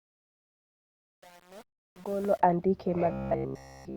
Gigo manyiso gund dhano golo andike mag ranyisi gi